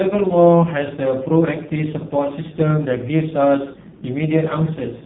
dragon law has A proactive support system that gives us immediate answers